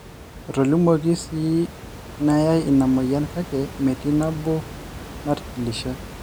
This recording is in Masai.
etolimuoki sii naayai ina moyian kake metii nabo natitilishe